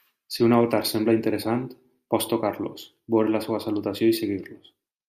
Si un avatar sembla interessant, pots tocar-los, veure la seva salutació i seguir-los.